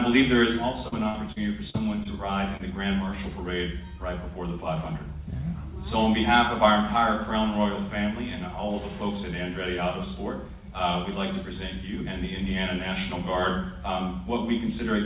believe there is also an opportunity for someone to ride in the Grand Marshal Parade right before the 500. So on behalf of our entire Crown Royal all the folks at Andretti Autosport. Uh, we'd like to present you and the Indiana National Guard um, what we consider,